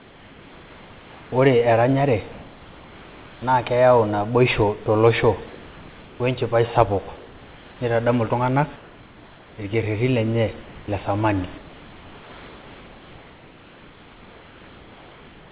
ore eranyare naa keyau naboisho tolosho we enchipai sapuk nitadamu iltunganak irkeretin lenye le samani.